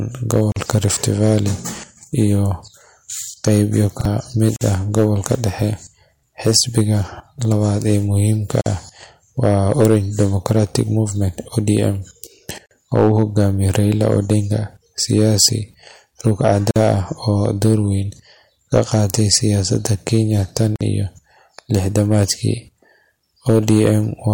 gobolka Rift Valley iyo qaybo ka mid ah gobolka dhexe. Xisbiga labaad ee muhiimka ah waa Orange Democratic Movement (ODM), oo uu hoggaamiyo Raila Odinga, siyaasi ruug-cadaa ah oo door weyn ka qaatay siyaasadda Kenya tan iyo lixdamaadkii. ODM